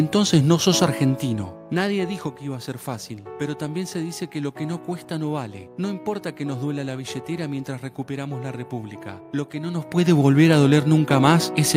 entonces no sos argentino. Nadie dijo que iba a ser fácil, pero también se dice que lo que no cuesta no vale. No importa que nos duela la billetera mientras recuperamos la República. Lo que no nos puede volver a doler nunca más es